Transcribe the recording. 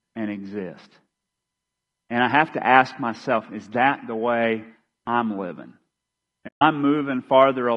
and exist. And I have to ask myself, is that the way I'm living? I moving farther